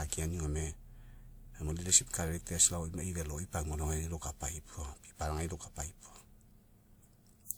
akeani, gome laoimai veloi, pagua aloiai lokapai puo, pipalagai puo.